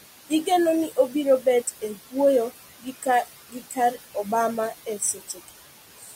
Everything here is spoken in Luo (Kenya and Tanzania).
Igeno ni obro bet e wuoyo gi ker Obama e seche gi